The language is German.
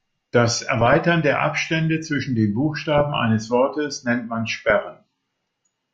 Das Erweitern der Abstände zwischen den Buchstaben eines Wortes nennt man Sperren.